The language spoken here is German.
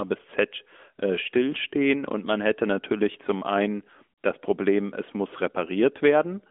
bis Z äh, stillstehen und man hätte natürlich zum einen das Problem, es muss repariert werden.